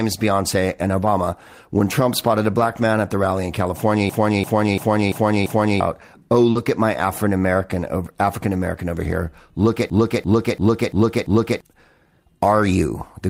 Beyonce, and Obama. When Trump spotted a black man at the rally in California, you out, Oh, look at my African American, African American over here. Look at Are you the